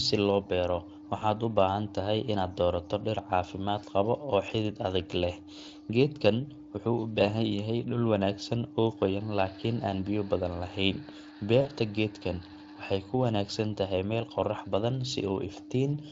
si loo beero, waxaad u baahan tahay inaad doorato dhir caafimaad qaba oo xidid adag leh. Geedkan wuxuu u baahan yahay dhul wanaagsan oo qoyan laakiin aan biyo badan lahayn. Beerta geedkan waxay ku wanaagsan tahay meel qorrax badan si uu iftiin